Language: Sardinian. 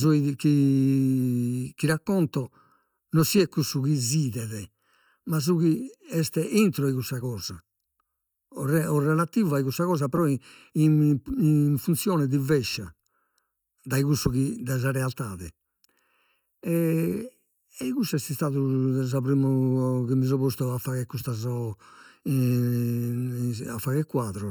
so chi racconto non siet cussu chi s'idet ma su chi est intro 'e cussa cosa, o re- relativa 'e cussa cosa pro, in funzione diversa dai cussu chi dai sa realitade, ei cussu est istadu su primmu chi mi so postu a fagher custas o a fagher quadros,